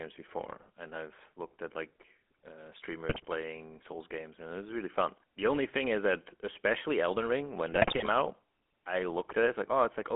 games before, and I've looked at like uh, streamers playing Souls games, and it was really fun. The only thing is that, especially Elden Ring, when that came out, I looked at it. It's like, oh, it's like